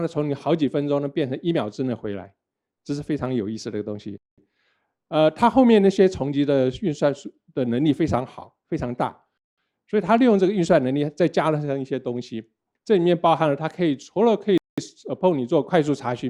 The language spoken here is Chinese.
它从你好几分钟呢变成一秒之内回来，这是非常有意思的一个东西。呃，它后面那些重级的运算数的能力非常好，非常大，所以它利用这个运算能力再加了上一些东西，这里面包含了它可以除了可以帮你做快速查询，